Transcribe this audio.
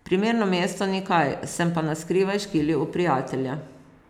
Primerno mesto, ni kaj, sem pa na skrivaj škilil v prijatelja.